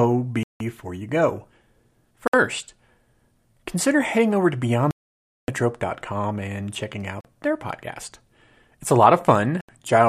before you go. First, consider heading over to beyondthetrope.com and checking out their podcast. It's a lot of fun. Giles